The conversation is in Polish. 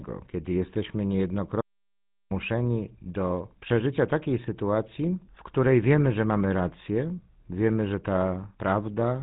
kiedy jesteśmy niejednokrotnie zmuszeni do przeżycia takiej sytuacji, w której wiemy, że mamy rację, wiemy, że ta prawda,